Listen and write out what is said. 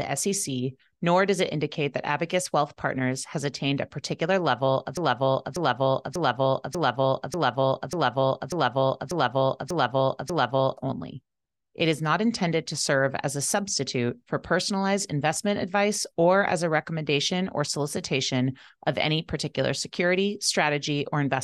the SEC, nor does it indicate that Abacus Wealth Partners has attained a particular level of only. It is not intended to serve as a substitute for personalized investment advice or as a recommendation or solicitation of any particular security, strategy, or investment